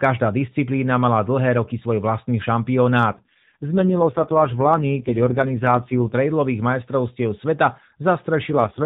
každá disciplína mala dlhé roky svoj vlastný šampionát. Zmenilo sa to až v Lani, keď organizáciu trailových majstrovstiev sveta zastrešila